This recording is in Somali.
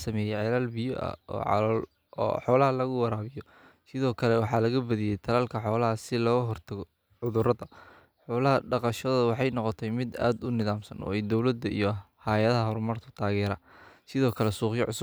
sameeyay caleel biyo ah oo xoolo ah lagu waraabiyo sidoo kale waxaa laga badiyay tallaalka xoolaha si loo hortago cudurrada. Xoolaha dhaqashada waxay noqotay mid aad u nidaamsan oo ay dawladda iyo hayaadaha horumarta taageero. Sidoo kale suuqyo cusub